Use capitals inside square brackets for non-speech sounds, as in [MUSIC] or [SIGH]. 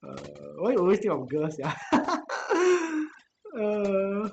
uh why you always think of girl sia [LAUGHS] uh